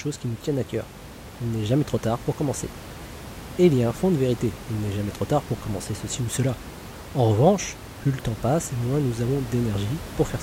choses qui nous tiennent à cœur. Il n'est jamais trop tard pour commencer. Et il y a un fond de vérité, il n'est jamais trop tard pour commencer ceci ou cela. En revanche, plus le temps passe et moins nous avons d'énergie pour faire